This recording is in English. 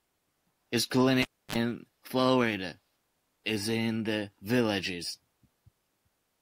His clinic in Florida is in The Villages.